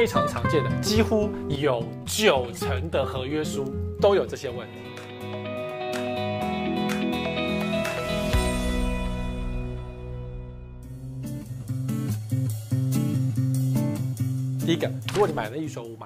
常常见的，几乎有九成的合约书都有这些问题。第一个，如果你买了预售屋嘛。